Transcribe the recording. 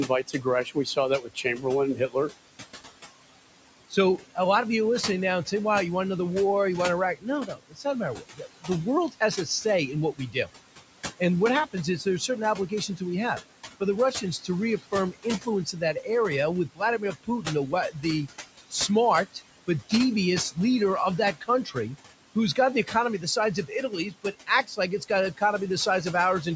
invites aggression. We saw that with Chamberlain and Hitler. So a lot of you listening now and say, "Wow, you want another war? You want Iraq?" No, no, it's not a matter of what The world has a say in what we do. And what happens is there's certain obligations that we have for the Russians to reaffirm influence in that area with Vladimir Putin, the, the smart but devious leader of that country, who's got an economy the size of Italy's, but acts like it's got an economy the size of ours in